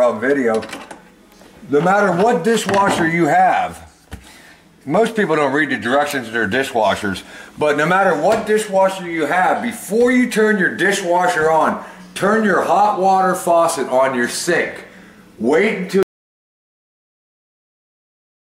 on video. No matter what dishwasher you have, most people don't read the directions of their dishwashers, but no matter what dishwasher you have, before you turn your dishwasher on, turn your hot water faucet on your sink. Wait until